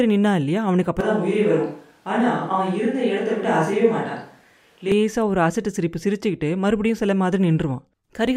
நின்னா இல்லையா அவனுக்கு அப்போ தான் உயிரே வரும் ஆனால் அவன் இருந்த இடத்த விட்டு அசையவே மாட்டான் லேசாக ஒரு அசட்டு சிரிப்பு சிரிச்சுக்கிட்டு மறுபடியும் சில மாதிரி நின்றுவான்